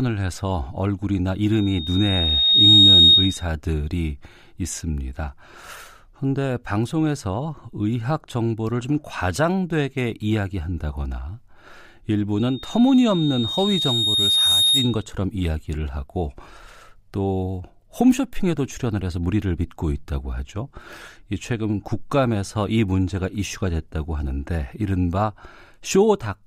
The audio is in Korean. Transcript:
해서 얼굴이나 이름이 눈에 익는 의사들이 있습니다. 근데 방송에서 의학 정보를 좀 과장되게 이야기한다거나 일부는 터무니없는 허위 정보를 사실인 것처럼 이야기를 하고 또 홈쇼핑에도 출연을 해서 무리를 빚고 있다고 하죠. 이 최근 국감에서 이 문제가 이슈가 됐다고 하는데 이른바 쇼닥터